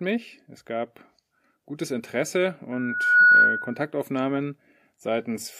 mich. Es gab gutes Interesse und äh, Kontaktaufnahmen seitens